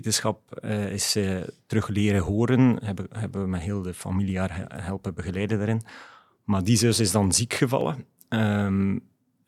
wetenschap is uh, terug leren horen. Hebben, hebben we met heel de familie haar helpen begeleiden daarin. Maar die zus is dan ziek gevallen. Ehm,